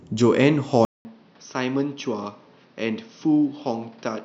Joan Hon Simon Chua and Foo Hong Tatt